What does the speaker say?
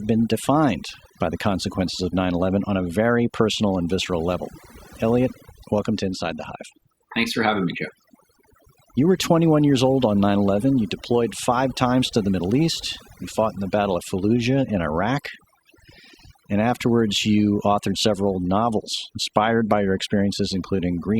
been defined by the consequences of 9 11 on a very personal and visceral level. Elliot, welcome to Inside the Hive. Thanks for having me, Joe. You were 21 years old on 9 11. You deployed five times to the Middle East. You fought in the Battle of Fallujah in Iraq. And afterwards, you authored several novels inspired by your experiences, including Green